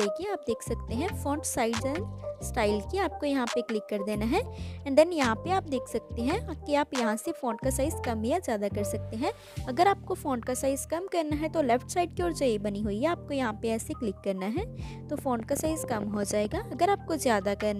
मिलेगी आप देख सकते हैं फ़ॉन्ट साइज एंड स्टाइल की आपको यहाँ पे क्लिक कर देना है एंड देन यहाँ पे आप देख सकते हैं कि आप यहाँ से फ़ॉन्ट का साइज़ कम या ज़्यादा कर सकते हैं अगर आपको फ़ॉन्ट का साइज़ कम करना है तो लेफ्ट साइड की ओर जो ये बनी हुई है आपको यहाँ पे ऐसे क्लिक करना है तो फ़ॉन्ट का साइज़ कम हो जाएगा अगर आपको ज़्यादा करना